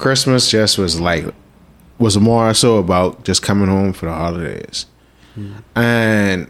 Christmas just was like was more so about just coming home for the holidays, mm. and